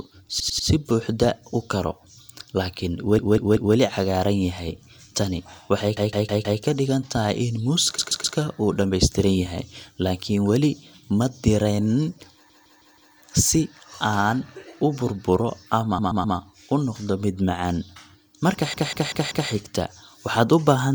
si buuxda u koro, laakiin weli cagaaran yahay. Tani waxay ka dhigan tahay in muuska uu dhammaystiran yahay, laakiin weli ma diirranayn si uu u burburo ama u noqdo mid macaan. Marka xigta, waxaad u baahan